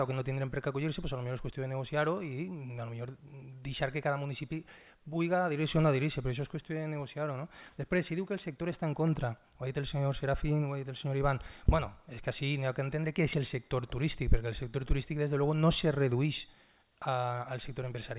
o que no tindran per què acollir-se, pues a lo millor és qüestió de negociar-ho i a lo millor deixar que cada municipi vulga dir direcció o no dir-se, però això és qüestió de negociar-ho. No? Després, si diu que el sector està en contra, ho ha dit el senyor Serafín, ho ha dit el senyor Ivan, bueno, és que sí, n'hi ha que entendre què és el sector turístic, perquè el sector turístic, des de luego, no se redueix a, al sector empresarial,